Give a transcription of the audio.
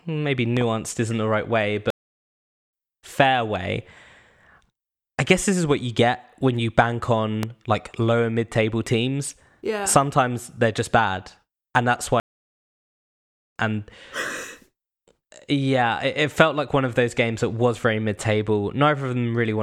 maybe nuanced isn't the right way, but fair way. I guess this is what you get when you bank on like lower mid-table teams. Yeah. Sometimes they're just bad and that's why And yeah, it, it felt like one of those games that was very mid-table. Neither of them really